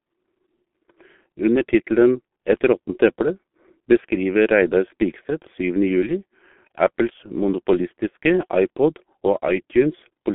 Under tittelen "Et råttent eple" beskriver Reidar Spigseth 7. juli Apples monopolistiske iPod- og iTunes-politikk.